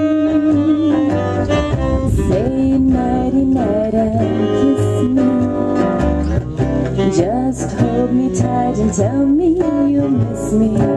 Say nighty night and kiss me. Just hold me tight and tell me you will miss me